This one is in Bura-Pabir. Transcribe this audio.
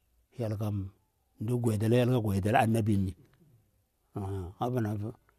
kha gwaɗitu aka hyel mdah kha gwaɗitu aka anabi avana